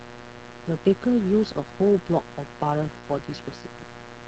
the baker used a whole block of butter for this recipe